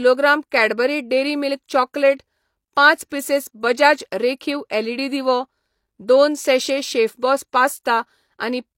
kilogram Cadbury dairy milk chocolate, पांच pieces Bajaj रेखीव LED दिवो, दोन सैैशे शेफबॉस पास्ता आनी